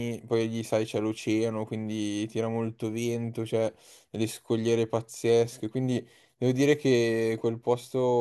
poi lì sai c'è l'oceano, quindi tira molto vento, c'è delle scogliere pazzesche, quindi devo dire che quel posto,